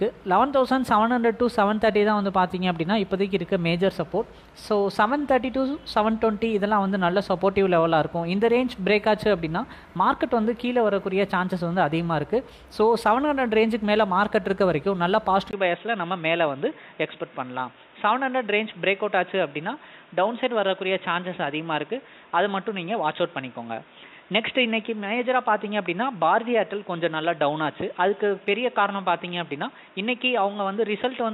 eleven thousand seven hundred to seven thirty தான் வந்து பார்த்தீங்க அப்படின்னா இப்போதைக்கு இருக்க major support so seven thirty to seven twenty இதெல்லாம் வந்து நல்ல சப்போர்ட்டிவ் லெவலாக இருக்கும் இந்த ரேஞ்ச் பிரேக் ஆச்சு அப்படின்னா மார்க்கெட் வந்து கீழே வரக்கூடிய சான்சஸ் வந்து அதிகமாக இருக்குது ஸோ செவன் ஹண்ட்ரட் ரேஞ்சுக்கு மேலே மார்க்கெட் இருக்க வரைக்கும் நல்ல பாசிட்டிவ் பயஸில் நம்ம மேலே வந்து எக்ஸ்பெக்ட் பண்ணலாம் seven hundred range break out ஆச்சு அப்படின்னா டவுன் சைட் வரக்கூடிய சான்சஸ் அதிகமாக இருக்குது அது மட்டும் நீங்கள் வாட்ச் அவுட் பண்ணிக்கோங்க நெக்ஸ்ட் இன்றைக்கி மேஜராக பார்த்தீங்க அப்படின்னா பாரதி ஏர்டெல் கொஞ்சம் நல்லா டவுன் ஆச்சு அதுக்கு பெரிய காரணம் பார்த்தீங்க அப்படின்னா இன்றைக்கி அவங்க வந்து ரிசல்ட் வந்து